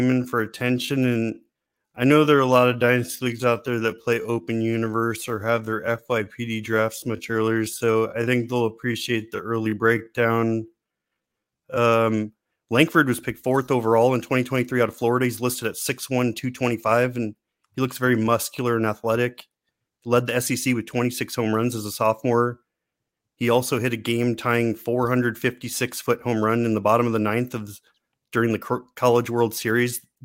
for attention. And I know there are a lot of dynasty leagues out there that play open universe or have their FYPD drafts much earlier, so I think they'll appreciate the early breakdown. Um, Langford was picked fourth overall in 2023 out of Florida. He's listed at 6'1, 225, and he looks very muscular and athletic. Led the SEC with 26 home runs as a sophomore. He also hit a game tying 456 foot home run in the bottom of the ninth of during the College World Series